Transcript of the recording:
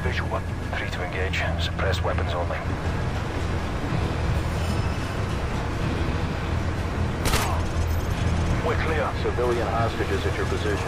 visual Three to engage. Suppress weapons only. clear. Civilian hostages at your position.